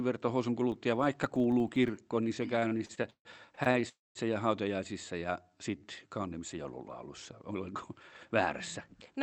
keskivertohousun kuluttaja vaikka kuuluu kirkkoon, niin se käy niissä häissä ja hautajaisissa ja sitten kauniimissa joululaulussa. Olenko väärässä? No